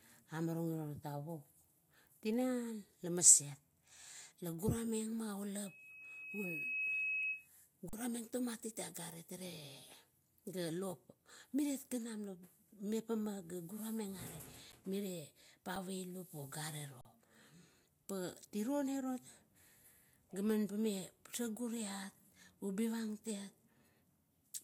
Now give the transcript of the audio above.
amarung lon tavuk inan, ta masert, ga gurameng mailap un guramengit tomat agarit, tare lop, merie, mepama ga gurameng agarit, tare lop, merie, mepama ga gurameng agarit merie pavailup garero. Pa tino nairo pamen sagu tiat, ubivan tiat